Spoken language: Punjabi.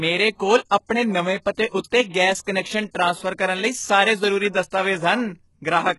ਮੇਰੇ ਕੋਲ ਆਪਣੇ ਨਵੇਂ ਪਤੇ ਉੱਤੇ ਗੈਸ ਕੁਨੈਕਸ਼ਨ ਟ੍ਰਾਂਸਫਰ ਕਰਨ ਲਈ ਸਾਰੇ ਜ਼ਰੂਰੀ ਦਸਤਾਵੇਜ਼ ਹਨ ਗ੍ਰਾਹਕ